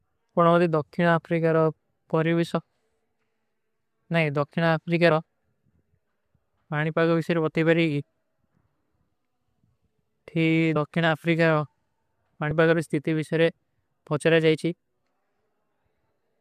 ପର ଆପକା ସ୍ଵାଗତ କେ ଲିଏ ଦୌଖିନା ଆପରିଗାର ପରିଵିସ। ନହୀଂ, ଦୌଖିନା ଆପରିଗାର ଫାଣିପାଗ ଵିଶେର ଵତି ବରୀ ଥୀ, ଦୌଖିନା ଆପରିଗାର ଫାଣିପାଗ ଵିଶ୍ତିତି ଵିଶେରେ ଭୁଚରା ଜାଈଚୀ।